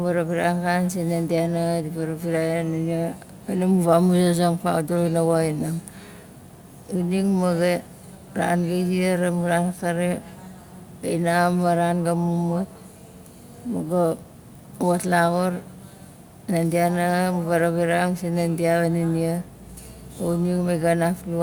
varavirai akanan si nandia nanga di varavirai ya nia pana mu famuzazing faudul kuna woxinang xuning ma gai ran gai ziar la mu ran akari gai naxam a ran ga mumut ga wat laxur nandia nanga amu varaviraiang sinandia wana nia xuning ma ga na